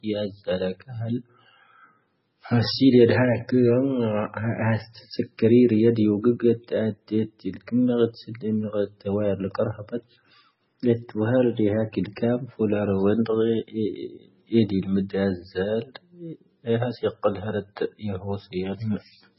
ⵎⴰⴷⴰⵜⵉⴰⵣⵣⴰ ⵍⴰⴽⴰⵀⴰⵍ. ⴰⵙⵉⵍ ⵢⴰⴷⴰⵀⴰⵍⴰⴽⵉⵢⴰⵏ. ⴰⴰⵙⵜⴰⵜⵙⴻⴽⴽⴰⵔⵉ ⵔⵉⵢⴰⴷⵉ. oⴳⵉⴳⴰⵜ ⴰⴰⵜⵉⵜ. ⴳⵎⴳⴰⵜ ⵙⵉⵍ ⴷⵎⴳⴰⵜ. ⵏⵉⵜⴰⵢⴻⵜ. ⴰⴰⴽⵉⵍ ⴽⴰⵎⴰⴼ. ⵢⴰⴷⴰⵀⴰⵍⴰⴽⵉⵢⴰⵏ. ⴰⴰⴽⵉⵍ ⴽⴰⵎⴰⴼ. ⴰⴰⴽⵉⵍ ⴽⴰⵎⴰⴼ.